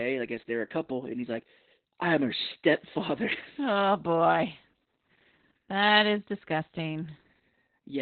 I guess they're a couple. And he's like, I'm her stepfather. Oh boy, that is disgusting. Yeah,